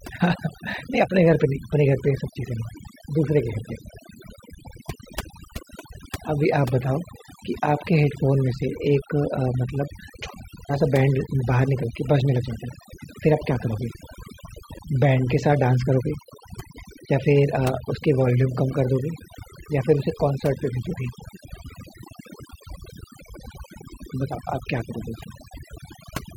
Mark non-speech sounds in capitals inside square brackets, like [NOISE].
[LAUGHS] नहीं अपने घर पे नहीं अपने घर पे ये सब चीजें नहीं दूसरे के घर पे अभी आप बताओ कि आपके हेडफोन में से एक अ, मतलब छोटा सा बैंड बाहर निकल के बजने लग जाता है फिर आप क्या करोगे बैंड के साथ डांस करोगे या फिर अ, उसके वॉल्यूम कम कर दोगे या फिर उसे कॉन्सर्ट पे भेजोगे बताओ आप क्या करोगे उसमें